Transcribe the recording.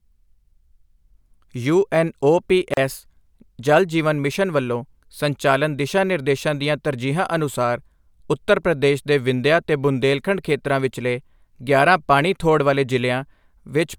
you N O P S Jal Jeevan mission ਵੱਲੋਂ ਸੰਚਾਲਨ ਦਿਸ਼ਾ ਨਿਰਦੇਸ਼ਾਂ ਦੀਆਂ ਤਰਜੀਹਾਂ ਅਨੁਸਾਰ ਉੱਤਰ ਪ੍ਰਦੇਸ਼ ਦੇ ਵਿੰਧਯਾ ਤੇ ਬੁੰਦੇਲਖੰਡ ਖੇਤਰਾਂ ਵਿਚਲੇ ਗਿਆਰਾਂ ਪਾਣੀ ਥੋੜ ਵਾਲੇ ਜਿ਼ਲਿ੍ਆਂ ਵਿੱਚ